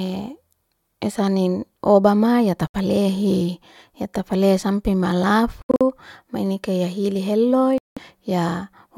he esanin obama ya tafalehi, tafalehi sampi malafu mainike ya hili heloi ya